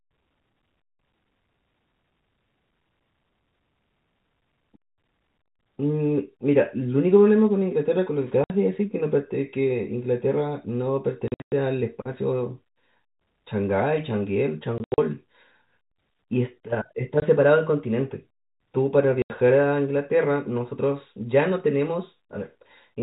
Mm, mira, el único problema con Inglaterra, con lo que acabas de decir, que, no perte- que Inglaterra no pertenece al espacio Shanghái, Changuel, Changol, y está, está separado el continente. Tú para viajar a Inglaterra, nosotros ya no tenemos, a ver,